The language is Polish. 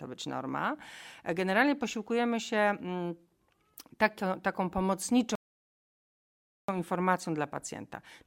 to być norma. E, generalnie posiłkujemy się mm, taką, taką pomocniczą informacją dla pacjenta.